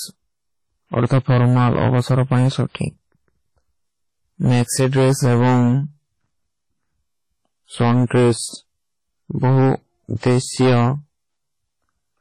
ଅର୍ଥା ଫର୍ମାଲ। ଆପଚାରା ପାଯେଂ ସଠୀ ମୈକସେ ଡ୍ରେସ ଅବଂଗ ସନ ଡ୍ରେସ ବହୁତ ଧେଶିଯା।